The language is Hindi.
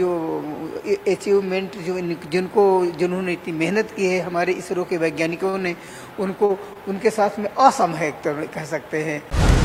अचीवमेंट जो जिनको जिन्होंने इतनी मेहनत की है हमारे इसरो के वैज्ञानिकों ने उनको उनके साथ में असम कह सकते हैं